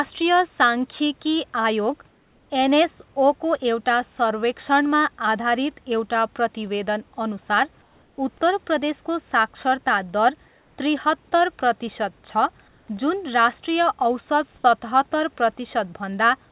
राष्ट्रीय साङ्ख्यिकी आयोग, एनएसओको एउटा सर्वेक्षणमा आधारित एउटा प्रतिवेदनअनुसार उत्तर प्रदेशको साक्षरता दर त्रिहत्तर प्रतिशत छ जुन राष्ट्रिय औसत सतहत्तर प्रतिशतभन्दा